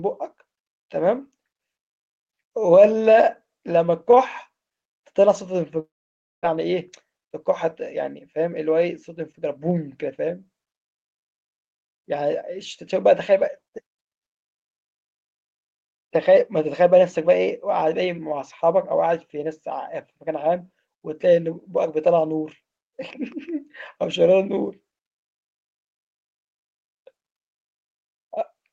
بُقّك تمام، والّا لمّا تكح فطلع صوت الانفجار، يعني إيه، القاعة ت يعني فاهم، اللي هو إيه، صوت انفجار بوم كده فاهم، يعني ش تشوف بقى تخيل بقى تخيل ما تتخيل بقى نفسك بقى إيه، قاعد بقى إيه مع أصحابك أو قاعد في ناس ع في مكان عام وتلاقي إن بُقك بيطلّع نور أو شرارة نور